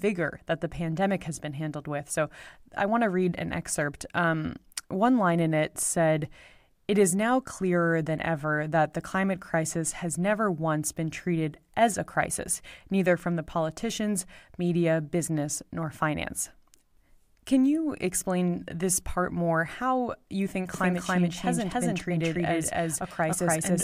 vigor that the pandemic has been handled with. So I want to read an excerpt. Um, one line in it said, it is now clearer than ever that the climate crisis has never once been treated as a crisis, neither from the politicians, media, business, nor finance. Can you explain this part more, how you think climate change hasn't been treated as a crisis and